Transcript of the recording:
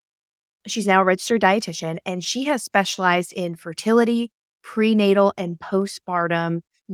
she's now a registered dietitian, and she has specialized in fertility, prenatal, and postpartum